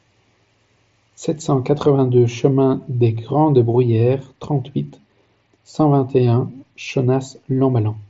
sept cent quatre-vingt-deux chemin des Grandes Bruyères, trente-huit, cent vingt et un, Chonas-l'Amballan